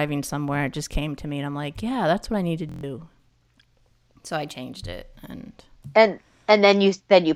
driving somewhere. It just came to me. And I'm like, yeah, that's what I need to do. So I changed it. And, and, and then you, then you